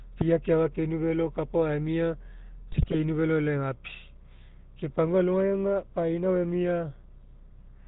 Pia keafa keinu felo kapao aemia isa keinu felo elao egapi. Ke pagua alogai aga painao emia